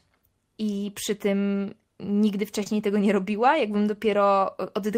i przy tym nigdy wcześniej tego nie robiła, jakbym dopiero oddychać